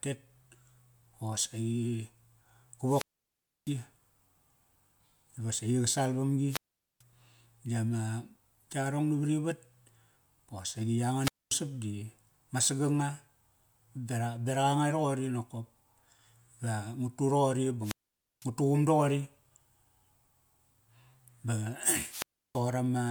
tet. Da qosaqi, qa va saqi qa sal vamgi. Di ama, yarong na vari vat. Ba qosaqi yanga navusap di ma saganga bera, beraqa nga roqori nokop. Va nga tu roqori ba nga tuqum doqori Ba toqor ama,